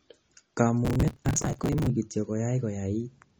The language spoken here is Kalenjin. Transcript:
kamunget ak sait koimuch kityok koyai koyait